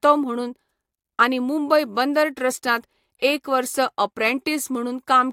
म्हणून आनी मुंबय बंदर ट्रस्टांत एक वर्स अप्रेंटिस म्हणून काम